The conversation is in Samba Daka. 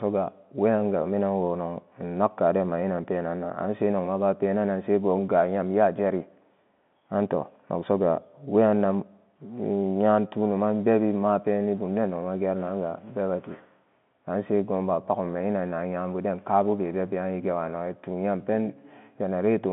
soga weyan ga minan wo nog nak kaden ma nyinan penanse nog ma ba penanan se goon gaa nyam ya jeri an to nog nyan tunuma bebi mapeni bumdi n ng ma gera nanga bebate anse goon ba pagum me nyinan na nyaan budeen kaabu bebebbeen an igewa nogi tuun nyam pen genaretorn